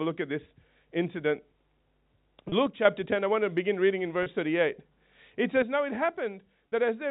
a look at this incident. Luke chapter 10, I want to begin reading in verse 38. It says, Now it happened that as they